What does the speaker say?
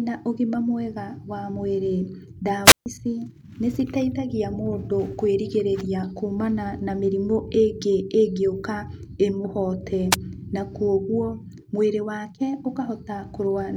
na ũgima mwega wa mwĩrĩ. Ndawa ici nĩciteithagia mũndũ kwĩrigĩrĩria kũmana na mĩrimũ ĩngĩ ĩngĩũka ĩmũhote, na kuoguo mwĩrĩ wake ũkahota kũrũa